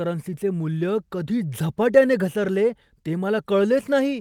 क्रिप्टोकरन्सीचे मूल्य कधी झपाट्याने घसरले ते मला कळलेच नाही.